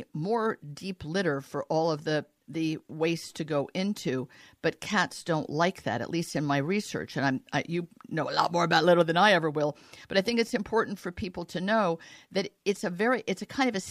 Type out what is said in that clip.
more deep litter for all of the the waste to go into, but cats don't like that, at least in my research. And I'm, I, you know a lot more about litter than I ever will, but I think it's important for people to know that it's a very, it's a kind of a